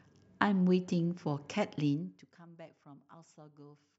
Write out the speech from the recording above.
I am waiting for Cathleen to come back from Alsagoff